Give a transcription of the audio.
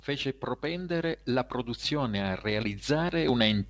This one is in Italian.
fece propendere la produzione a realizzare una intera